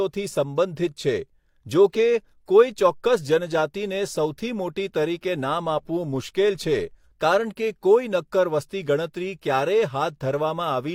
સંબંધિત છે. જો કે, કોઈ ચોક્કસ જનજાતિને સૌથી મોટી તરીકે નામ આપવું મુશ્કેલ છે કારણ કે કોઈ નક્કર વસ્તી ગણતરી ક્યારેય હાથ ધરવામાં આવી